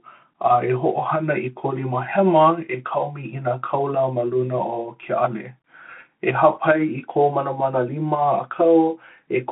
a e hoʻohana i kou lima hema e kaomi i nā kaula ma luna o ka ʻale. E hāpai i kou manamana lima ʻākau e